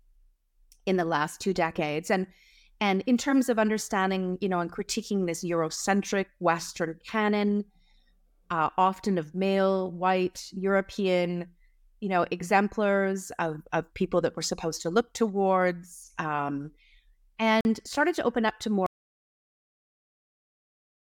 in the last two decades. And and in terms of understanding, you know, and critiquing this Eurocentric Western canon, uh, often of male, white, European, you know, exemplars of, of people that we're supposed to look towards, um, and started to open up to more